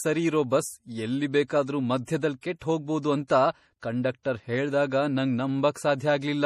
ಸರಿ ಇರೋ ಬಸ್ ಎಲ್ಲಿ ಬೇಕಾದ್ರು ಮಧ್ಯದಲ್ ಕೆಟ್ಟ್ ಹೋಗ್ಬೋದು ಅಂತ ಕಂಡಕ್ಟರ್ ಹೇಳ್ದಾಗ ನಂಗ್ ನಂಬಕ್ ಸಾಧ್ಯ ಆಗ್ಲಿಲ್ಲ!